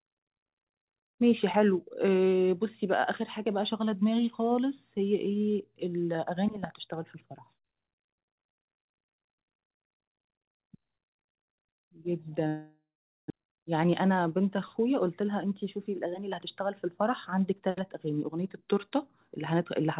ماشي حلو إيه بصي بقى اخر حاجه بقى شغله دماغي خالص هي ايه الاغاني اللي هتشتغل في الفرح جدا يعني انا بنت اخويا قلت لها انتي شوفي الاغاني اللي هتشتغل في الفرح عندك ثلاث اغاني اغنيه التورته اللي هنت... اللي